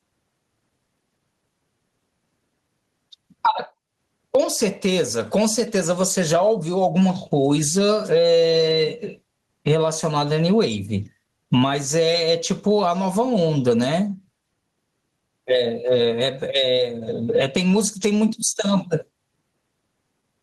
com certeza, com certeza você já ouviu alguma coisa é, relacionada à New Wave. Mas é, é tipo a nova onda, né? É, é- é- é- tem música, tem muitos